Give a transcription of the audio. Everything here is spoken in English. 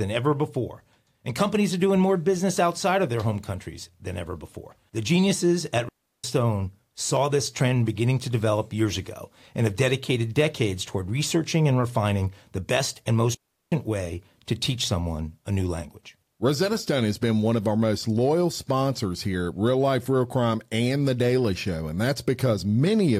than ever before. And companies are doing more business outside of their home countries than ever before. The geniuses at Stone saw this trend beginning to develop years ago and have dedicated decades toward researching and refining the best and most efficient way to teach someone a new language. Rosetta Stone has been one of our most loyal sponsors here at Real Life Real Crime and The Daily Show, and that's because many